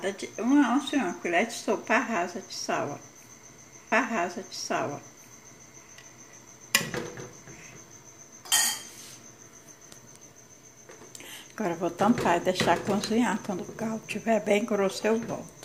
de... Uma, uma colher de sopa rasa de sal, ó. Agora eu vou tampar e deixar cozinhar. Quando o caldo estiver bem grosso, eu volto.